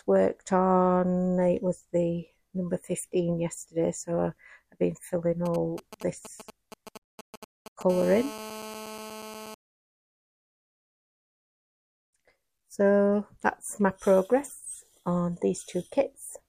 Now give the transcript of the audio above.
worked on it was the number 15 yesterday so I've been filling all this colour in. So that's my progress on these two kits.